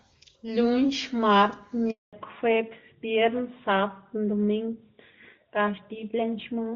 Lunx mart mierk juebs biern sabd ndoming ga xdib lën xman.